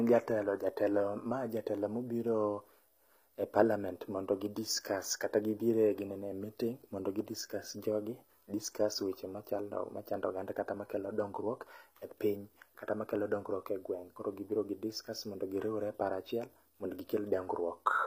jatelo ,jatelo mobiro e parliament mondo gi discuss kata gibire meeting mondo gi discuss. Jogi discuss weche machando oganda kata makelo dongruok e piny kata makelo dongruok e gweng. Koro gibiro gi discuss mondo gikel paro achiel mondo gikel dongruok